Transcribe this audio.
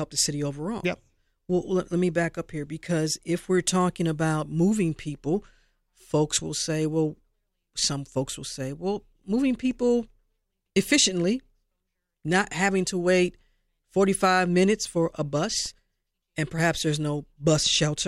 help the city overall. Yep. Well, let, let me back up here because if we're talking about moving people, folks will say, well, some folks will say, well, moving people efficiently not having to wait 45 minutes for a bus, and perhaps there's no bus shelter,